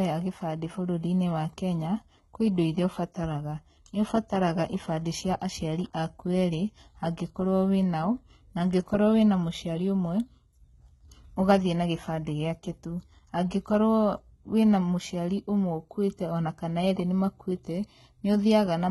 gĩbandĩ bũrũri-inĩ wa Kenya, kwĩ indo irĩa ũbataraga. Nĩ ũbataraga ibandĩ cia aciari aku erĩ, angĩkorwo wĩna o, na angĩkorwo wĩna mũciari ũmwe ũgathiĩ na gĩbande gĩake tu. Angĩkorwo wĩna mũciari ũmwe ũkuĩte ona kana erĩ nĩ makuĩte, nĩ ũthiaga na